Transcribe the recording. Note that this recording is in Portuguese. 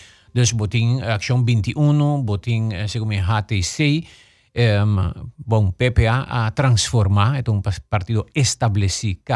Dus botín Action 21, botín eh, según HTC, em, PPA a transformar, es un partido establecido,